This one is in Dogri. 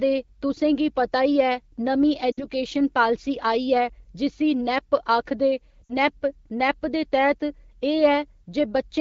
तुसेंगी पता ई ऐ नमीं ऐजूकेशन पालिसी आई ऐ जिस्सी नैप्प आक्खदे नैप्प नैप्प दे तैह्त एह् ऐ जे बच्चें